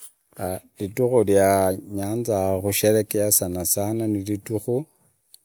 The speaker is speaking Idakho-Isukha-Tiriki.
iridiku vianyanza kusherekecha sana sana ni iridiku